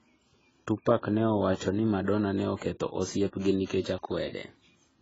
Tupac ne owacho ni Madonna ne oketho osiep gi nikech akwede